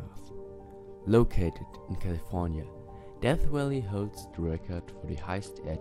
Earth? Located in California, Death Valley holds the record for the highest air